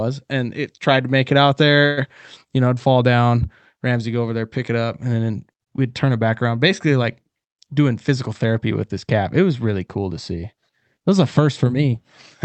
was and it tried to make it out there, you know, it'd fall down. Ramsey go over there, pick it up, and then we'd turn it back around, basically like doing physical therapy with this cap. It was really cool to see. That was a first for me.